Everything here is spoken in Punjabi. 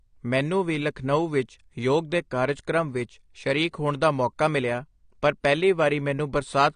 ਮੈਨੂੰ ਵੀ ਲਖਨਊ ਵਿੱਚ ਯੋਗ ਦੇ ਕਾਰਜਕ੍ਰਮ ਵਿੱਚ ਸ਼ਰੀਕ ਹੋਣ ਦਾ ਮੌਕਾ ਮਿਲਿਆ, ਪਰ ਪਹਿਲੀ ਵਾਰੀ ਮੈਨੂੰ ਬਰਸਾਤ